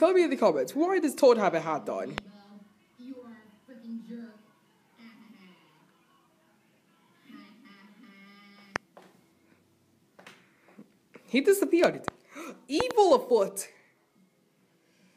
tell me in the comments, why does Todd have a hat on? He disappeared. Evil afoot.